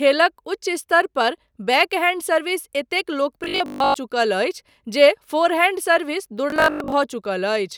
खेलक उच्च स्तर पर बैकहैंड सर्विस एतेक लोकप्रिय भऽ चुकल अछि जे फोरहैंड सर्विस दुर्लभे भऽ चुकल अछि।